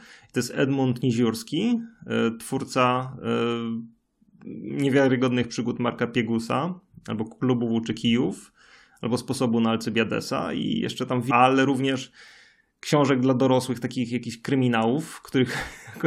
To jest Edmund Niziurski, y, twórca niewiarygodnych przygód Marka Piegusa, albo klubu Włóczy Kijów, albo sposobu na Alcybiadesa i jeszcze tam ale również książek dla dorosłych, takich jakichś kryminałów, których